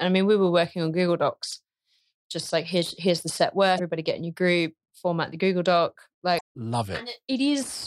i mean we were working on google docs just like here's here's the set work everybody get in your group format the google doc like love it and it, it is so